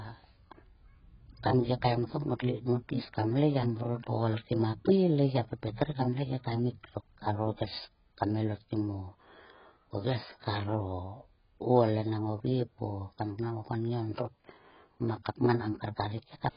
kam gikaen tok ongot lo gi is kam mrot o ool enang o vep o kankanu o konnge ondruk ngoma kapngan kam karkaruk he ka